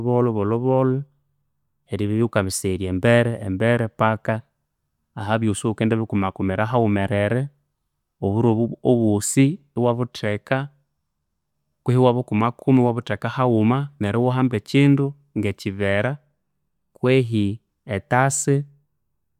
bolhobolho bohlbolho eribya wukabisegherya embere paka aha byosi ghukendi bikumakumira haghumerere oburofu obosi iwabutheka kwehi iwa bukumakuma haghuma neryo iwahamba ekyindu nge kivera kwehi e tasi